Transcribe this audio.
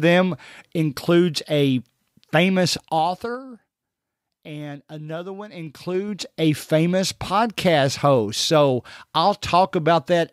them includes a famous author and another one includes a famous podcast host. So I'll talk about that